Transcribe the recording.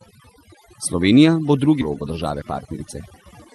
Slovenija bo drugič vlogo države partnerice.